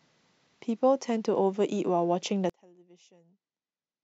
people tend to over eat while watching the television